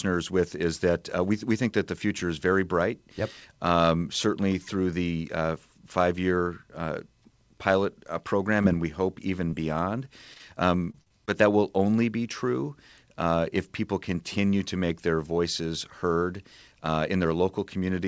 listeners with is that uh, we, th- we think that the future is very bright. Yep. Um, certainly through the uh, five-year uh, pilot uh, program and we hope even beyond. Um, but that will only be true uh, if people continue to make their voices heard uh, in their local communities